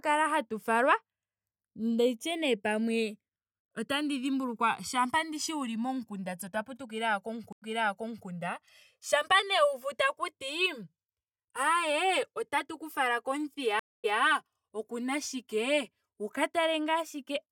kala hatu falwa nanditye nee pamwe otandi dhimbulukwa shampa ndishi uli momukunda tse otwa putukila ashike komukunda. shampa nee wuuvu takuti aae otatu ku fala komuthiya. okuna ashike. wu ka tale ngaa shike